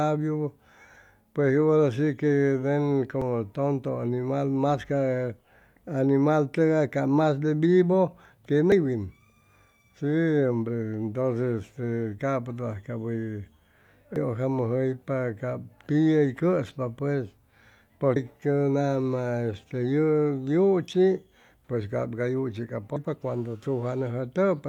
sabiu pues hora shi que nen como tonto animal mas ca animal tʉgay cap masde vivo que neywin si hombre entonces capʉtʉgay niugjamʉjʉypa cap tiʉ hʉy cʉspa pues puj nama este yuchi pues cap ca yuchi cap pʉypa cuando tujanʉjʉtʉpa